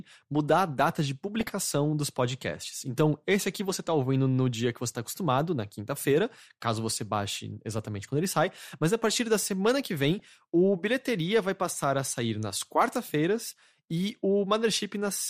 mudar a data de publicação dos podcasts. Então, esse aqui você está ouvindo no dia que você está acostumado, na quinta-feira, caso você baixe exatamente quando ele sai. Mas a partir da semana que vem, o Bilheteria vai passar a sair nas quarta-feiras e o Mothership na